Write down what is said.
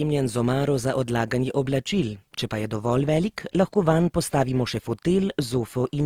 opremljen z omaro za odlaganje oblačil, če pa je dovolj velik, lahko vanj postavimo še fotelj, zofo in